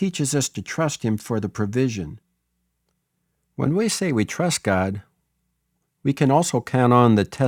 teaches us to trust Him for the provision. When we say we trust God, we can also count on the